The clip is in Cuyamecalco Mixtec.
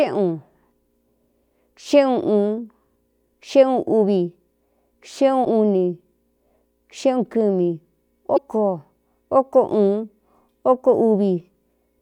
kxéꞌun kxé uun uun kxé uun uvi kxé uun u ni kxé un kɨmi kóko un óko uvi